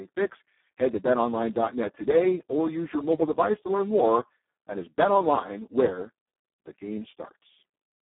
fix. Head to betonline.net today or use your mobile device to learn more that is Bet Online, where the game starts.